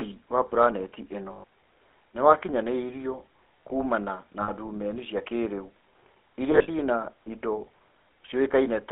wa planeti ĩno niwakinyaneirwo kuumana na darubini cia ki riu iria ina indo ciowekaine